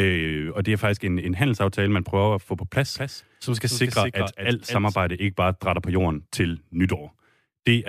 Øh, og det er faktisk en, en handelsaftale, man prøver at få på plads, som skal sikre, at alt samarbejde ikke bare drætter på jorden til nytår. Det